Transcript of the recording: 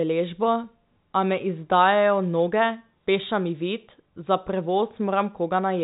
udeležbo, a me izdajajo noge, peša mi vid, za prevoz moram koga